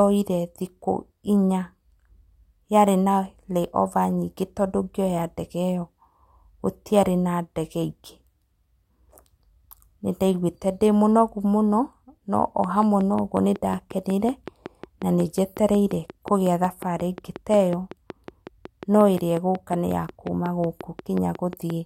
ndoire thikũ inya, yarĩ na layover nyingĩ tondũ ngĩoya ndege ĩyo, gũtiarĩ na ndege ingĩ, nĩ ndaigwĩte ndĩmũnogu mũno, no ohamwe na ũguo nĩ ndakenire, na nĩ njetereire kũgĩa na thabarĩ ĩngĩ ta ĩyo, no ĩrĩa ĩgũka nĩ ya kuuma gũkũ nginya gũthiĩ